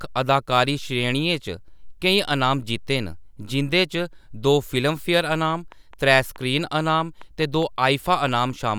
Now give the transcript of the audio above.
अदाकारी श्रेणियें च केईं अनाम जित्ते न, जिंʼदे च दो फिल्मफेयर अनाम, त्रै स्क्रीन अनाम ते दो आईफा अनाम